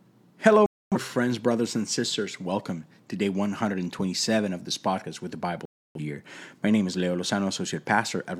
Hello, friends, brothers, and sisters. Welcome to day 127 of this podcast with the Bible year. My name is Leo Lozano, Associate Pastor at